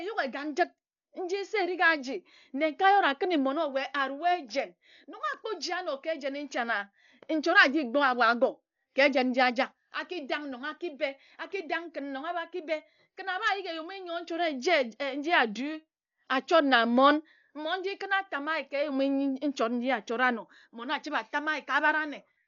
eyuk jid nji se erig oji nne kae wod akone mmon owa arua ejen nonga akpo oji anor ka ejene nchane nchord aji gbor abor agor ke ejen nji ajak akidang nonga akibe akidang kin nonga abor akibe kin abayighi eyumi nyor nchord eje nji adu achord na mmon mmon nji ken atama ye ke eyumi nchord nji achora anor mmon achibe atama ye ka abara anne